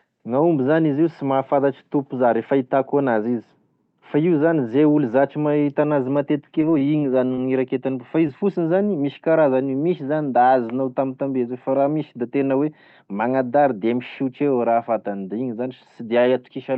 Gn'aomby zany izy io sy mahafantatry tompo za re fahitako an'azy izy, fa io zany zay olo zatry mahita an'azy matetiky avao igny zany gne iraiketany fa izy fotsiny zany misy karazany io: misy zany da azonao tambitambezy fa raha misy da tena hoe magnadary de misiotry evao raha fantany de igny zany s- sy de hay atokisa